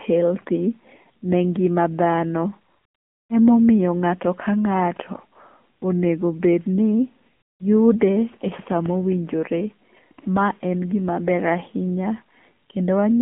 healthy ne ngima dhano. Emomiyo ng'ato ka ng'ato onego obed ni yude e sa mowinjre. Ma en gimaber ahinya kendo